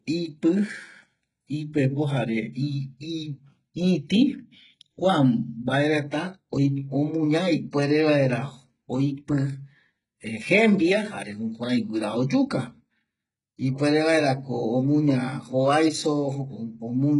ipƚ jare ipepo jare ïti kua mbae reta omuña ipuere vaera oipƚ jembia jare jukurai guƚra oyuka ipuere vaerako omuña jovaiso omuña